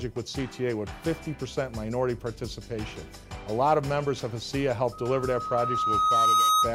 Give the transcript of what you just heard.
with CTA with 50% minority participation. A lot of members of HACIA helped deliver that project, so we're proud of that fact,